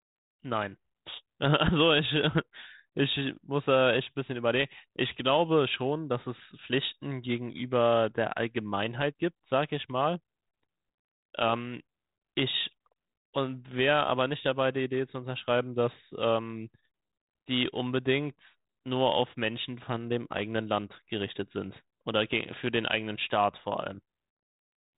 nein. Also ich, ich muss da echt ein bisschen überlegen. Ich glaube schon, dass es Pflichten gegenüber der Allgemeinheit gibt, sag ich mal. Ähm, ich und wäre aber nicht dabei, die Idee zu unterschreiben, dass ähm, die unbedingt nur auf Menschen von dem eigenen Land gerichtet sind. Oder gegen, für den eigenen Staat vor allem.